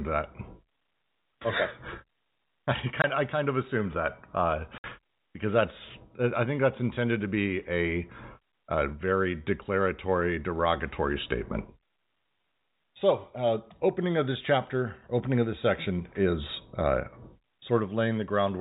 that okay i kind i kind of assumed that uh, because that's i think that's intended to be a, a very declaratory derogatory statement so uh, opening of this chapter opening of this section is uh, sort of laying the groundwork